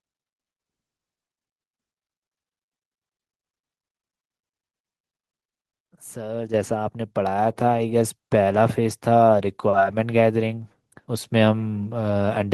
sir जैसा आपने पढ़ाया था आई गेस पहला फेज था रिक्वायरमेंट गैदरिंग उसमें हम अंडरस्टैंड